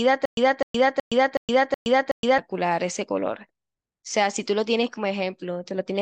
espectacular ese color. O sea, si tú lo tienes como ejemplo, te lo tienes